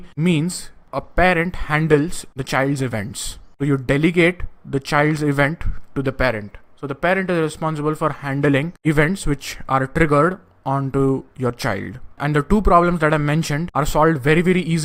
means a parent handles the child's events. So you delegate the child's event to the parent. So the parent is responsible for handling events which are triggered onto your child. And the two problems that I mentioned are solved very, very